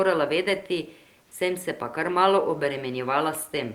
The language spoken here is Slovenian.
morala vedeti, sem se pa kar malo obremenjevala s tem.